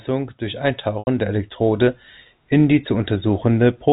Messung durch Eintauchen der Elektrode in die zu untersuchende Probe.